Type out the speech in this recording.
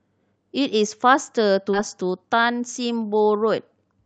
it is faster to bus to Tan Sim Boh Road